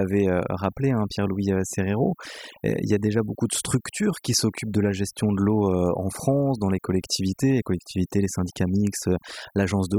l'avez euh, rappelé, hein, Pierre-Louis euh, Serrero. Il y a déjà beaucoup de structures qui s'occupent de la gestion de l'eau en France, dans les collectivités, les collectivités, les syndicats mixtes, l'agence de